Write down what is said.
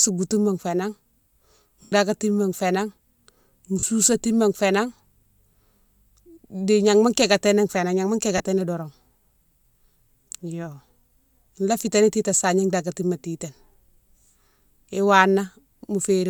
souboutouma fénan, dakatima fénan, sousa tima fénan di gnama kékatini fénan, gnama kékatini doron. Yo la fitani titane sahigne dakatima titane, iwana mo férine,